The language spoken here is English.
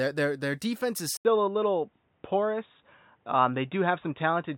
their, their, their defense is still a little porous. Um, they do have some talented